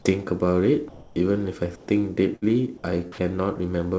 think about it even if I think deeply I cannot remember